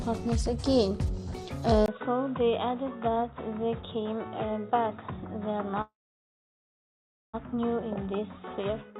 partners again. Uh, so they added that they came uh, back. They are not new in this sphere. Many years ago, there's